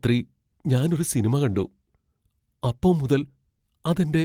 രാത്രി ഞാൻ ഒരു സിനിമ കണ്ടു, അപ്പോ മുതൽ അത് എന്റെ